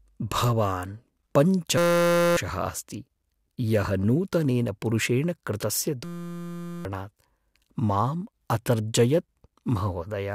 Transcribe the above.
भवान् पञ्चमः पुरुषः अस्ति यः नूतनेन पुरुषेण कृतस्य कारणात् माम् अतर्जयत्, महोदय।